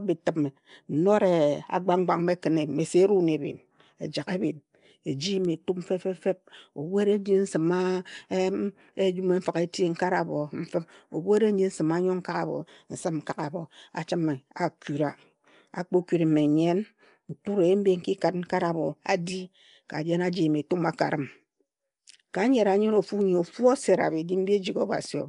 bitime, nnot agbangbang mma ekhin a eyim, me se eru wun ebhin. Ejag ebhin, eji yim etum fe feb. Ebhu eri nji nsim a em ejum nfigh eti nkara abho mfb, ebhu eri nji nsima anyong nkak abho nsim nkag abho, achime, akure. Akpo kuri, mme nyen nture eyim mbi nki khin nkare abho adi ka jen aji yim etum a karim. Nyera nyera ofu, ofu osera biji mbi ejigha Obhasi